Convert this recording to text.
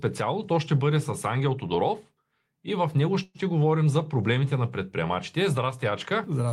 по-специално. То ще бъде с Ангел Тодоров и в него ще говорим за проблемите на предприемачите. Здрасти, Ачка! Здрасти,